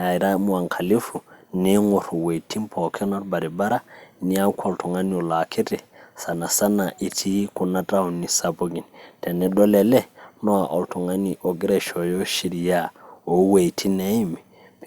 aira mwangalifu ning'orr iwuetin pooki orbaribara niaku oltung'ani olo akiti sanasana itii kuna taoni sapukin tenidol ele naa oltung'ani ogira aishoyo sheria owueitin neimi